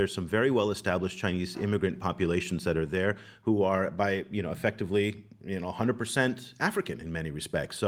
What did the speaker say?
There's some very well established Chinese immigrant populations that are there who are, by, you know, effectively, you know, 100% African in many respects.